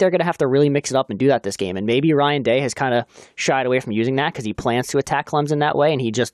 they're going to have to really mix it up and do that this game. And maybe Ryan Day has kind of shied away from using that because he plans to attack Clemson that way and he just